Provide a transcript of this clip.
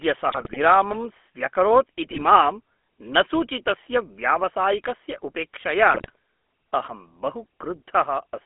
सः विरामं स्व्यकरोत् इति मां न सूचितस्य व्यावसायिकस्य उपेक्षया अहं बहु क्रुद्धः अस्मि।